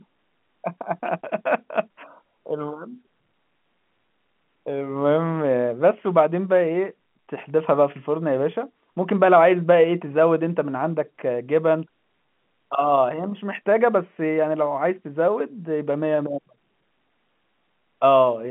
المهم المهم آه، بس وبعدين بقى ايه تحدفها بقى في الفرن يا باشا ممكن بقى لو عايز بقى ايه تزود انت من عندك آه، جبن اه هي مش محتاجة بس يعني لو عايز تزود يبقى 100 100 اه